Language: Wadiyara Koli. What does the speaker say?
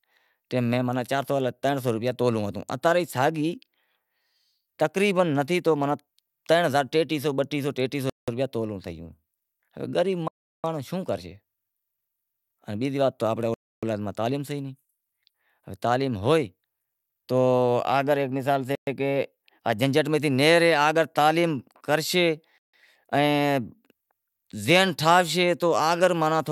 ٹیم میں بئے ہزار یا ترن ہزار روپیا تولو ہتو اتا رے ساگی تقریبن نتھی ترن ہزار بٹیٹہہ روپیا تولو ہتو، غریب مانڑو شوں کرسے، بیزی وات کہ کہ آنپڑے اولاد میں تعلیم سے نائیں، تولیم ہوئے تو آگر جھنجھٹ میں سے نیہرے آگر تعلیم کرشے ائیں ذہن ٹھاوشے تو ماناں آگر